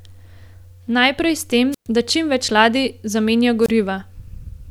Najprej s tem, da čim več ladij zamenja goriva.